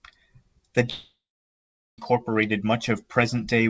The incorporated much of present-day